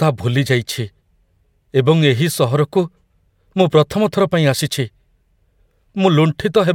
ଭୁଲି ଯାଇଛି ଏବଂ ଏହି ସହରକୁ ମୁଁ ପ୍ରଥମ ଥର ପାଇଁ ଆସିଛି। ମୁଁ ଲୁଣ୍ଠିତ